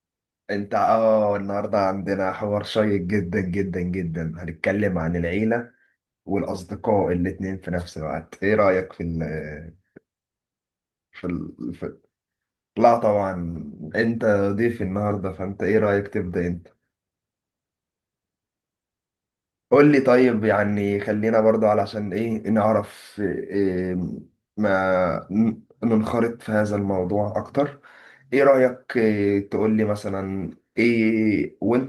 انت اه النهارده عندنا حوار شيق جدا جدا جدا هنتكلم عن العيله والاصدقاء الاتنين في نفس الوقت ايه رايك في ال في, ال في... لا طبعا انت ضيف النهارده فانت ايه رايك تبدا انت قول لي طيب يعني خلينا برضو علشان ايه نعرف إيه ما ن- ننخرط في هذا الموضوع اكتر ايه رأيك إيه تقول لي مثلا ايه وانت